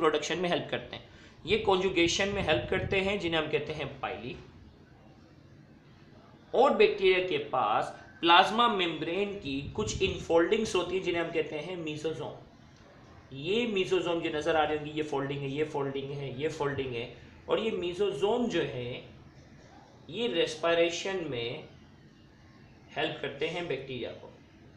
reproduction में help करते हैं ये कॉन्जुगेशन में हेल्प करते हैं जिन्हें हम कहते हैं पाइली और बैक्टीरिया के पास प्लाज्मा मेम्ब्रेन की कुछ इनफोल्डिंग्स होती हैं जिन्हें हम कहते हैं मीसोजोम ये मीसोजोम जो नज़र आ रही होंगी ये फोल्डिंग है ये फोल्डिंग है ये फोल्डिंग है और ये मीसोजोम जो है ये रेस्पायरेशन में हेल्प करते हैं बैक्टीरिया को